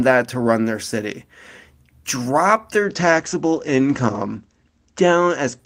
that to run their city? Drop their taxable income down as